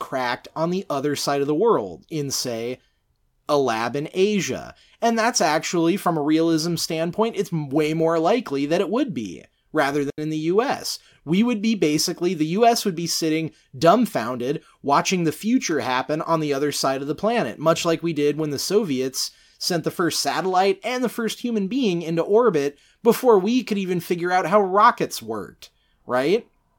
cracked on the other side of the world in, say, a lab in Asia? And that's actually, from a realism standpoint, it's way more likely that it would be rather than in the US we would be basically, the US would be sitting dumbfounded, watching the future happen on the other side of the planet, much like we did when the Soviets sent the first satellite and the first human being into orbit before we could even figure out how rockets worked, right?